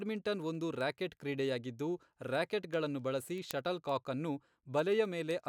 badminton ಒಂದು racket ಕ್ರೀಡೆಯಾಗಿದ್ದು, ರ್ಯಾಕೆಟ್ಗಳನ್ನು ಬಳಸಿ ಷಟಲ್ ಕಾಕ್ಅನ್ನು ಬಲೆಯ ಮೇಲೆ